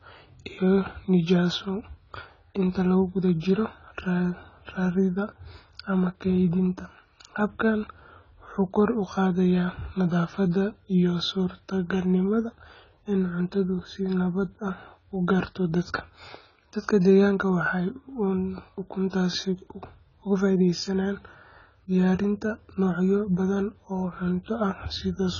iyo nijaasow intii lagu guda jiray raridda ama keydinta. Habkani wuxuu kor u qaadaa nadaafadda iyo suurtagalnimada in cuntadu si nabad ah u gaarto dadka. Dadka deegaanka waxay ukuntaasi uga faa’iideystaan diyaarinta noocyo badan oo cunto ah sida